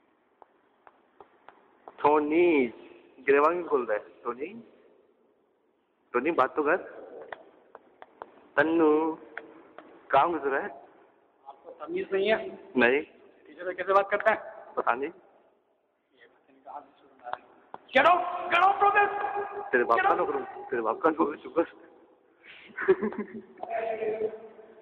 धोनी ग्रेवा खोल रहा है धोनी धोनी बात तो कर तन्नू काम गुजर रहा आपको तमीज नहीं है नहीं टीचर कैसे बात करता है पता नहीं Get off! Get off from it! तेरे बाप का नौकर तेरे बाप का नौकर चुप